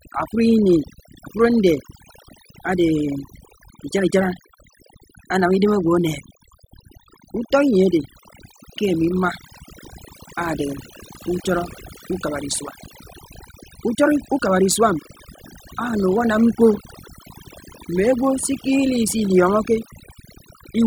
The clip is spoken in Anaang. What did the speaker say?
áfùrini, áfùrò ñdé, ádééé íc. hád íchárá ánám ídém ágwò ànéém ùtó mí ádé kěmì mmá ádéhé ùchóró ùkábárísùd, ùchóró ùkábárísùám ánám ñkò mmégwò síkí lísí líoñóké